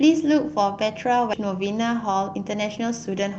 please look for Bertha when Novena Hall International Student